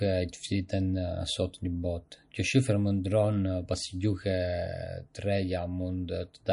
që fliten sot në botë. Kjo shifër mund të ndryshojë pasi gjuhë të reja mund të